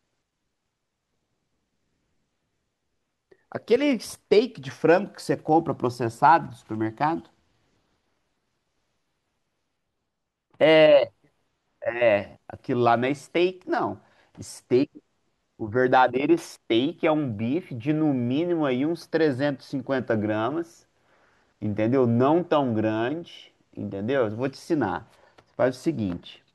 Aquele steak de frango que você compra processado do supermercado? É, aquilo lá não é steak, não. Steak, o verdadeiro steak é um bife de no mínimo aí uns 350 gramas, entendeu? Não tão grande, entendeu? Eu vou te ensinar. Você faz o seguinte: